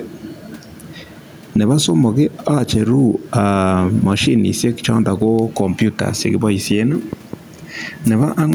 nebo somok acheru moshinishek chondok ko computers chekiboishen. Nebo